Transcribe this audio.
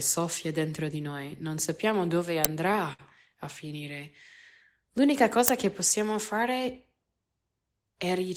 soffia dentro di noi, non sappiamo dove andrà a finire. L'unica cosa che possiamo fare è